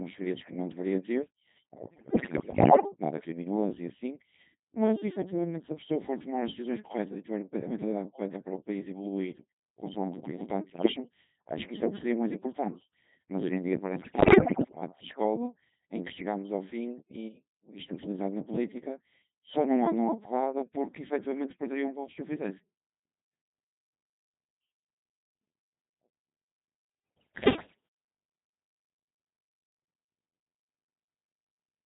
alguns segredos que não deveria ter, obviamente dentro do normal, nada criminoso e assim, mas, efetivamente, se a pessoa for tomar as decisões corretas e tiver a mentalidade correta para o país evoluir, consoante o que os votantes acham, acho que isso é o que seria mais importante. Mas hoje em dia parece que estamos num debate de escola em que chegamos ao fim e isto utilizado na política só não andam à porrada porque efetivamente perderiam votos se o fizessem.